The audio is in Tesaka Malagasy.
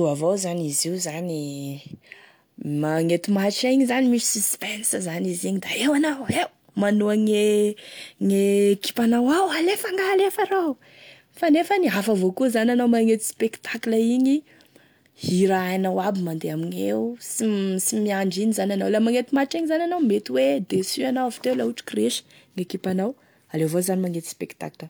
avao zany izy io zany,e magnenty match igny zany misy suspense zany izy igny da eo anao eo manohagny e gne équipe anao ao, alefa ngahy alefa ro, fa nefany hafa avao koa zany anao magnety spectacle igny, hira hainao aby e mandeha amigneo, sy m sy miandry ino zany anao laha magnety match iny zany anao mety hoe déçu anao aviteo laha ohatry ka resy gn'équipenao, aleo avao zany magnety spectacle.